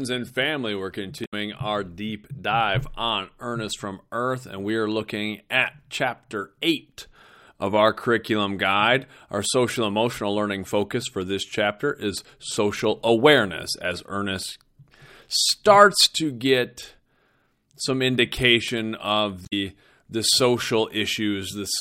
and family. We're continuing our deep dive on Ernest from Earth, and we are looking at chapter 8 of our curriculum guide. Our social emotional learning focus for this chapter is social awareness, as Ernest starts to get some indication of the the social issues, the